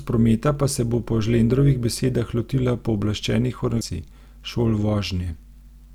prometa pa se bo po Žlendrovih besedah lotila pooblaščenih organizacij, šol vožnje.